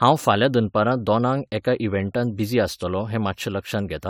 हांव फाल्यां दनपारां दोनांक एका इवँटांत बिझी आसतलों हे मात्शें लक्षांत घेता?